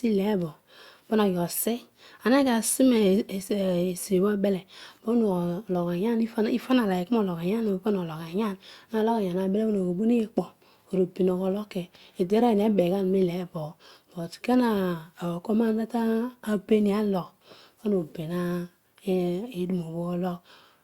pana ologhayen if ana aliki nologh ayar oh ana uloyh ayan ubele pana oghi obhi ikpor oru o benuogh doki but kana agho kua kana ta ben mini aloyh pana